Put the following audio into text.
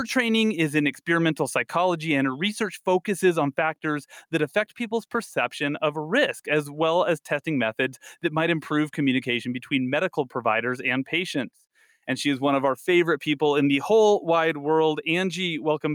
training is in experimental psychology, and her research focuses on factors that affect people's perception of risk, as well as testing methods that might improve communication between medical providers and patients. And she is one of our favorite people in the whole wide world. Angie, welcome